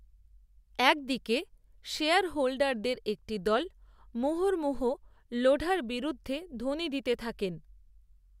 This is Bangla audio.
এক দিকে শেয়ারহোল্ডারদের, একটি দল, মুহুর্মুহু লোঢার বিরুদ্ধে, ধ্বনি দিতে থাকেন